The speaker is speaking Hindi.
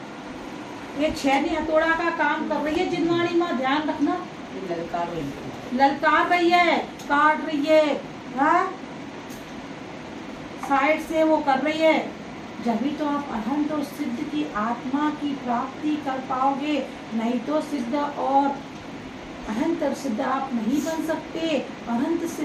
ये छह ने हथोड़ा का काम कर रही है जिनवाणी माँ ध्यान रखना ललकार रही है ललकार रही है काट रही है हाँ साइड से वो कर रही है जब भी तो आप अनंत और सिद्ध की आत्मा की प्राप्ति कर पाओगे नहीं तो सिद्ध और अनंत सिद्ध आप नहीं बन सकते अनंत सिद्ध